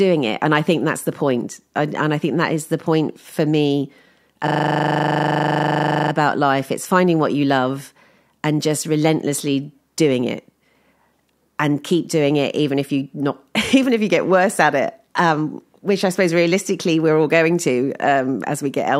doing it. And I think that's the point. And, I think that is the point for me about life. It's finding what you love and just relentlessly doing it and keep doing it even if you not even if you get worse at it um, which I suppose realistically we're all going to um, as we get